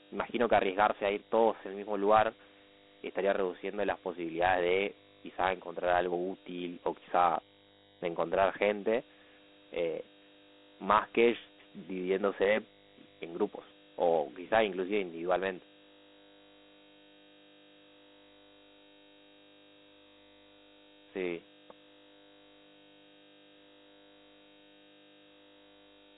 Imagino que arriesgarse a ir todos en el mismo lugar estaría reduciendo las posibilidades de quizá encontrar algo útil o quizá de encontrar gente, eh, más que sh- dividiéndose en grupos o quizá inclusive individualmente. Sí.